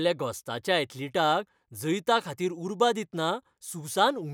घोस्ताच्या ऍथलिटाक जैताखातीर उर्बा दितना सुसान